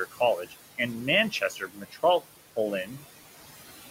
College and Manchester Metropolitan